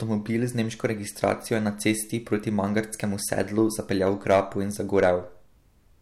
Avtomobil z nemško registracijo je na cesti proti Mangartskemu sedlu zapeljal v grapo in zagorel.